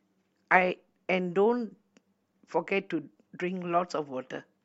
I and don't forget to drink lots of water